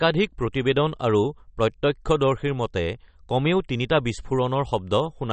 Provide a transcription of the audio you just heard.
একাধিক প্ৰতিবেদন আৰু প্ৰত্যক্ষদৰ্শীৰ মতে, কমেও তিনিটা বিস্ফোৰণৰ শব্দ শুনা